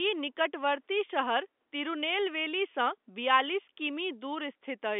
ई निकटवर्ती शहर तिरुनेलवेलीसँ बियालिस किमी दूर स्थित